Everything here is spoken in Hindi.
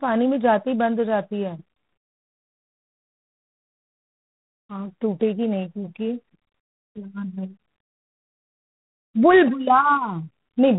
पानी में जाती बंद हो जाती है आग टूटेगी नहीं क्योंकि प्लान है। बुलबुला नहीं